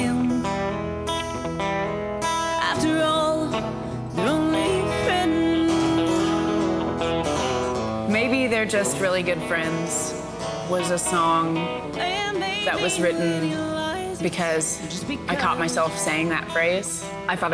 him. After all, they're only friends. Maybe they're just really good friends was a song that was written because I caught myself saying that phrase. I thought